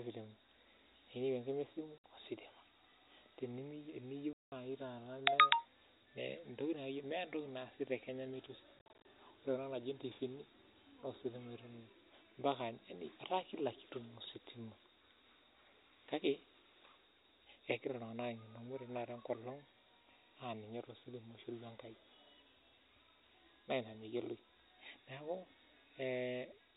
tenimiyieu enkimismis ositima temimiyieu meeta entoki naasi metii ositima Etaa pookitoki naa ositima kake ekegora oltungana ang'enu amu ore tenakata enkolong naa ninye etumieki naa ina meyioloi neaku